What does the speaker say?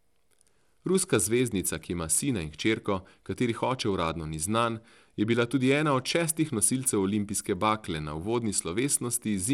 Ruska zvezdnica, ki ima sina in hčerko, katerih oče uradno ni znan, je bila tudi ena od šestih nosilcev olimpijske bakle na uvodni slovesnosti